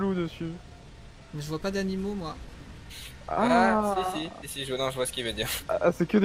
dessus. Mais je vois pas d'animaux moi. Ah, ah si, si, si, je, vois ce qu'il veut dire. Ah, ah c'est que des